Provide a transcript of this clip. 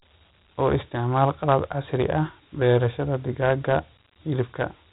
U isticmaal qalab casri ah beerashada digaaga hilibka.